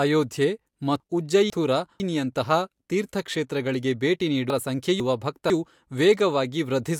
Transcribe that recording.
ಅಯೋಧ್ಯೆ, ಮಥುರಾ, ಉಜ್ಜಯಿನಿಯಂತಹ ತೀರ್ಥಕ್ಷೇತ್ರಗಳಿಗೆ ಭೇಟಿ ನೀಡುವ ಭಕ್ತರ ಸಂಖ್ಯೆಯೂ ವೇಗವಾಗಿ